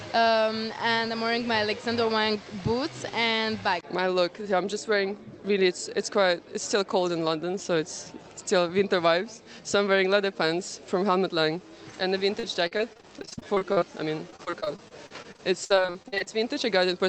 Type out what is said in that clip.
Um, and I'm wearing my Alexander Wang boots and bag. My look, yeah, I'm just wearing really it's it's quite it's still cold in London, so it's still winter vibes. So I'm wearing leather pants from Helmut Lang and a vintage jacket. It's a fur coat, I mean fur coat. It's uh, yeah, it's vintage. I got it